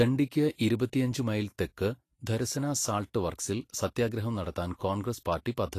ദണ്ഡിയ്ക്ക് ഇരുപത്തിയഞ്ച് മൈൽ തെക്ക് ധരസന സാൾട്ട് വർക്സിൽ സത്യാഗ്രഹം നടത്താൻ കോൺഗ്രസ് പാർട്ടി